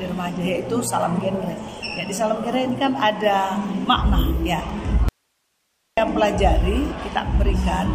remaja yaitu salam genre. Ya di salam genre ini kan ada makna ya pelajari, kita berikan,